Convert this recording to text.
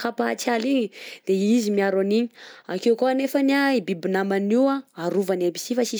atiala igny de izy miaro an'igny, akeo koà nefany a biby naman'io an arovany aby sy fa tsisy